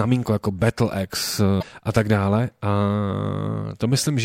znamínko, jako Battle X eh, a tak dále a to myslím, že